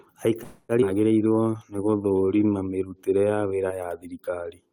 aikari magĩrĩirwo nĩgũthũrima mĩrutĩre ya wĩra ya thirikari